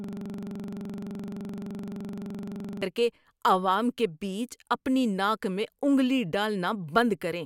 کر کے عوام کے بیچ اپنی ناک میں انگلی ڈالنا بند کریں۔